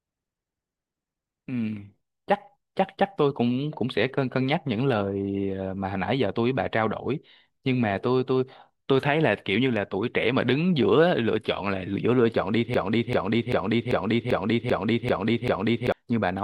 ừ chắc chắc chắc tôi cũng cũng sẽ cân cân nhắc những lời ờ, mà hồi nãy giờ tôi với bà trao đổi nhưng mà tôi tôi tôi thấy là kiểu như là tuổi trẻ mà đứng giữa lựa chọn là giữa lựa chọn đi theo như bà nói